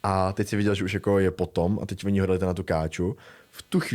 a teď si viděl, že už jako je potom a teď oni ho dali na tu káču. V tu